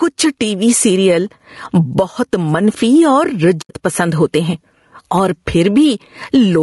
کچھ TV serial بہت منفی اور رجعت پسند ہوتے ہیں اور پھر بھی لوگ